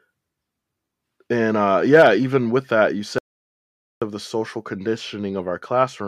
and uh, yeah, even with that, you said of the social conditioning of our classrooms,